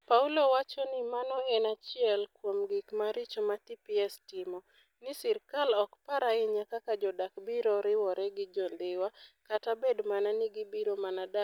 Paulo wacho ni mano en achiel kuom gik maricho ma TPS timo - ni sirkal ok par ahinya kaka jodak biro riwore gi Jo-Dhiwa, kata bed mana ni gibiro mana dak